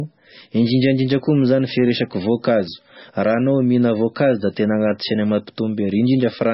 indrindrindrindra koa moa zany fe resaky voankazo raha anao e mihina voankazo da tena agnatisany e mampitombo hery, indrindra fa raha